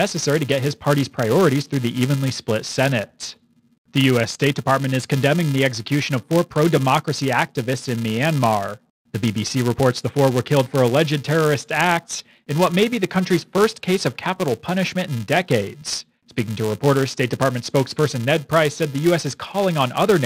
necessary to get his party's priorities through the evenly split Senate. The U.S. State Department is condemning the execution of four pro democracy activists in Myanmar. The BBC reports the four were killed for alleged terrorist acts in what may be the country's first case of capital punishment in decades. Speaking to reporters, State Department spokesperson Ned Price said the U.S. is calling on other